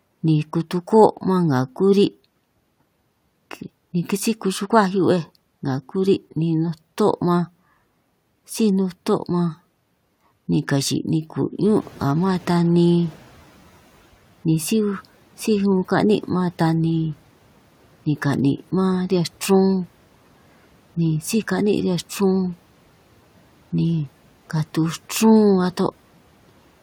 ni kutuko' man nnga kuri', ni kisíj kuxukuaj hiubej nga kuri' ni nuto man síj nuto man ni kachi'i ni ku' ñun' nga man tani, ni síj síj ka'nin' man tani ni ka'nin' man riñan chrun, ni síj ka'nin' riñan chrun ni katu chrún ato'